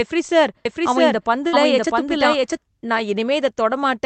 Referee sir, அவன் இந்த பந்துல எச்சத் துப்பிட்டான், நான் இனிமே இதத் தொடமாட்டேன்.